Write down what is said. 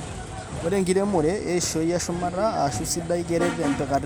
Ore enkiremore eishoi esumata ashu sidai keret tempikata